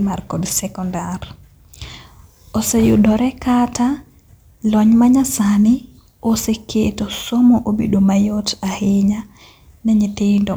kod sekondar. Oseyudore kata lony ma nyasani oseketo somo obedo mayot ahinya ne nyithindo